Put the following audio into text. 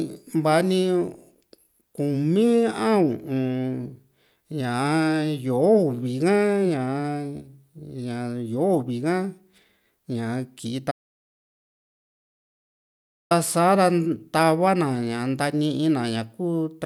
va´ni kumi a u´un ñaa yó´o uvi ka ñaa ña yó´o uvi ha ñaa kii tasa ra ta´va na ña ntanina ñaku